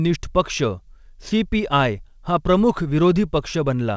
Communist पक्ष CPI हा प्रमुख विरोधी पक्ष बनला.